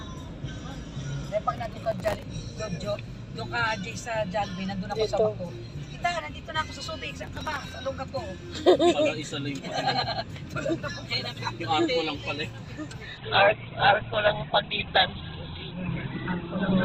Kaya eh, pag nandun ka Jollibee, doon ka, di sa Jollibee, nandun ako Ito. sa Mako. Tita, nandito na ako sa Subic. Saan ka ba? Salong ka po. Pala isa lang yung pala. Tulog na Yung arko lang pala. Eh. Ark, arko lang ang pagitan. Arko lang